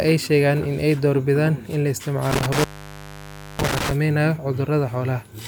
ay sheegeen in ay door bidaan in la isticmaalo xakameynayo cudurrada xoolaha.